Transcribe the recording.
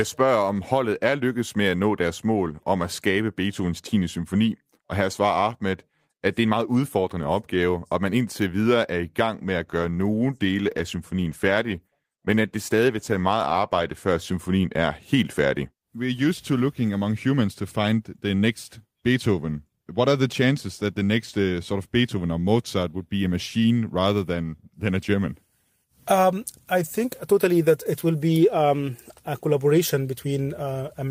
Jeg spørger om holdet er lykkedes med at nå deres mål om at skabe Beethovens 10. symfoni, og her svarer Ahmed, at det er en meget udfordrende opgave, og at man indtil videre er i gang med at gøre nogle dele af symfonien færdig, men at det stadig vil tage meget arbejde, før symfonien er helt færdig. We're used to looking among humans to find the next Beethoven. What are the chances that the next uh, sort of Beethoven or Mozart would be a machine rather than, than a German? Um, I think totally that it will be um, a collaboration between uh, a